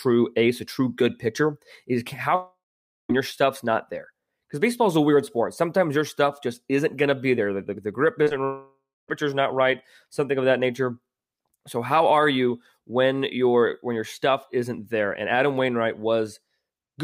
true ace, a true good pitcher. Is how your stuff's not there? Because baseball is a weird sport. Sometimes your stuff just isn't going to be there. The, the, the grip isn't temperature's not right. Something of that nature. So how are you when your when your stuff isn't there? And Adam Wainwright was